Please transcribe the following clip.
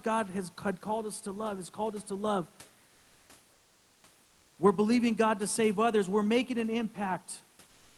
God has called us to love, has called us to love. We're believing God to save others. We're making an impact